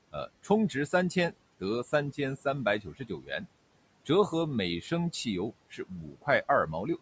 呃，充值三千得三千三百九十九元，折合每升汽油是五块二毛六，